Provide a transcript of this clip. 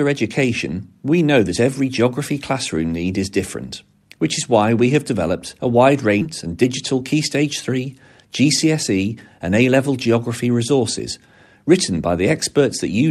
Education, we know that every geography classroom need is different, which is why we have developed a wide range print and digital Key Stage 3, GCSE, and A level geography resources written by the experts that you